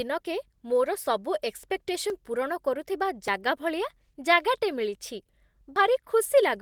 ଦିନକେ ମୋର ସବୁ ଏକ୍ସପେକ୍‌ଟେସନ୍ ପୂରଣ କରୁଥିବା ଜାଗା ଭଳିଆ ଜାଗାଟେ ମିଳିଛି, ଭାରି ଖୁସି